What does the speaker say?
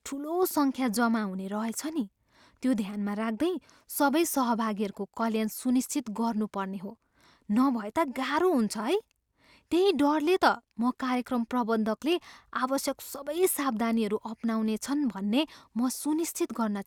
ठुलो सङ्ख्या जमा हुने रहेछ नि। त्यो ध्यानमा राख्दै, सबै सहभागीहरूको कल्याण सुनिश्चित गर्नुपर्ने हो। नभए त गाह्रो हुन्छ है। त्यही डरले त म कार्यक्रम प्रबन्धकले आवश्यक सबै सावधानीहरू अपनाउनेछन् भन्ने म सुनिश्चित गर्न